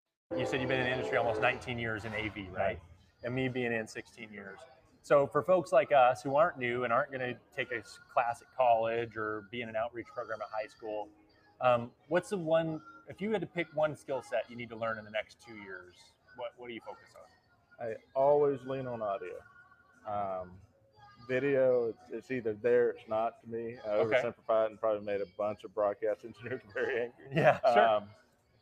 19 years in AV, right? right? And me being in 16 years. So for folks like us who aren't new and aren't going to take a class at college or be in an outreach program at high school, um, what's the one? If you had to pick one skill set you need to learn in the next two years, what what do you focus on? I always lean on audio. Um, video, it's either there, it's not to me. I okay. oversimplified and probably made a bunch of broadcast engineers very angry. Yeah, sure. Um,